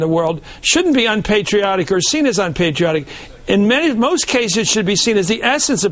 the world, shouldn't be unpatriotic or seen as unpatriotic. In many, most cases, it should be seen as the essence of